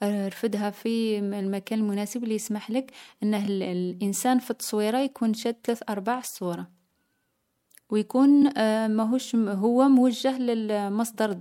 ارفدها في المـ المكان المناسب لي يسمحلك أنه الـ الانسان في التصويرة يكون شاد تلث أرباع الصورة. و يكون ماهوش مـ هو موجّه للـ مصدر